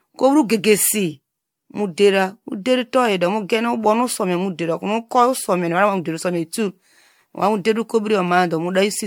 okobrogegesi mudera, oderte oyidu mudera, oderteoyidu muder okobroyo madu muda sise